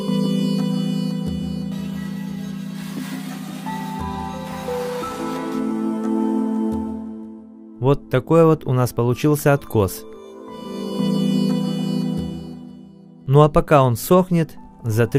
Вот такой вот у нас получился откос. Ну а пока он сохнет, затрем